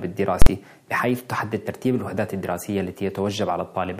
الدراسي بحيث تحدد ترتيب الوحدات الدراسية التي يتوجب على الطالب